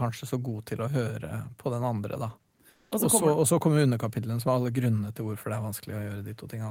kanskje så god til å høre på den andre, da. Og så kommer, kommer underkapitlene som er alle grunnene til hvorfor det er vanskelig å gjøre de to tinga,